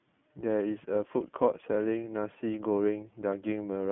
there is a food court selling Nasi Goreng Daging Merah